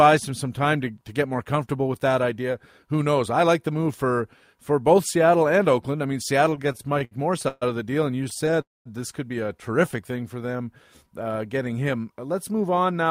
buys him some time to, to get more comfortable with that idea. Who knows? I like the move for for both Seattle and Oakland. I mean, Seattle gets Mike Morse out of the deal, and you said this could be a terrific thing for them, uh, getting him. Let's move on now